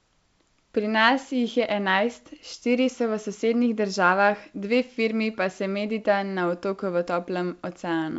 Pri nas jih je enajst, štiri so v sosednjih državah, dve firmi pa se medita na otoku v toplem oceanu.